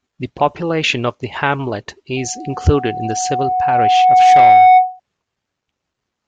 The population of the hamlet is included in the civil parish of Shorne.